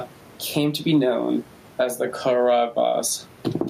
came to be known as the Kauravas.